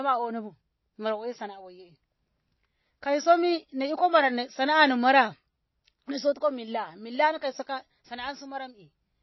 a onobu mara wayye sana'a wayye kausomi na ko mara, sana'ano mara in sotko milla, millano kauso ka marammi,